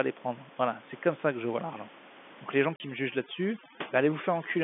les prendre. Voilà, c'est comme ça que je vois l'argent. Donc les gens qui me jugent là-dessus, bah, allez vous faire enculer